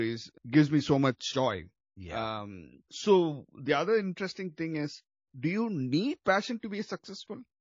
stories gives me so much joy yeah. Um, so the other interesting thing is, do you need passion to be successful,